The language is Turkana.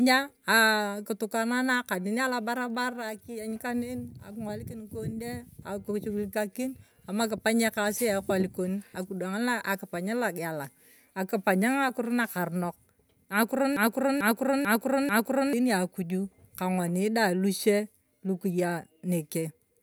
aaa kutukanana kanen alobarbar akiyeny kanen aking'olikin ng'ikon de akushugulikakin ama kipang ekas ekol kon akidwang la akipany logela. akipany ng'akiro nakarunok. ngakiro na teni akuju ka ng'oni dai luchie lukiya neke.